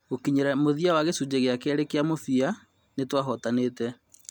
Gũkinyĩria mũthia wa gicunjĩ gia kerĩ kia mũthia kia mũbira ,nĩtwahootanĩte.